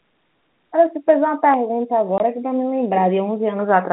Ela se fez uma pergunta agora que para me lembrar de 11 anos atrás